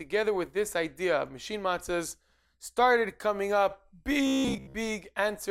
together with this idea of machine matzahs, started coming up big, big answers